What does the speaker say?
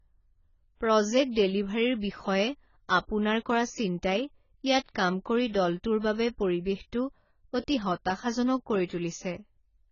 Project ডেলিভাৰীৰ বিষয়ে আপোনাৰ কৰা চিন্তাই ইয়াত কাম কৰি দলটোৰ বাবে পৰিৱেশটো অতি হতাশাজনক কৰি তুলিছে।